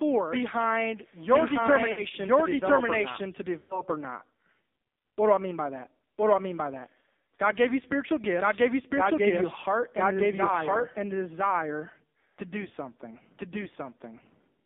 force behind your determination to develop or not. What do I mean by that? God gave you spiritual gifts, God gave you heart and desire to do something